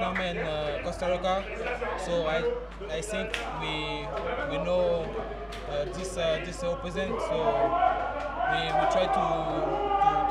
Panama and uh, Costa Rica. So I, I think we, uh, this opposite. So we, we try to, to,